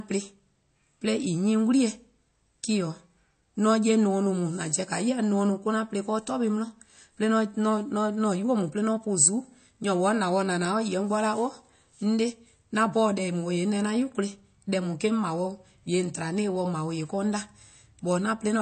plo-a :en 'nyi-a 'on 'wli-eh me 'o. :mor 'on 'ye normor 'i :daa :an pobo-a ya, nomor 'i :daa or-: 'an plo 'de torbuh 'i 'di 'de 'an-a' :nynuu: :daa 'de 'an po-uh :zuku'-'. :mor :yor :or :na-dih :naaaa: :mor or 'yi 'o 'on bo or 'da 'on 'de 'an 'bhorn deh :daa 'o, :yee' 'on 'da kpon-eh-dih, deh :on tba-a 'on se-eh 'ble 'o deh :daa eh-: 'on 'ble 'o. But 'an plo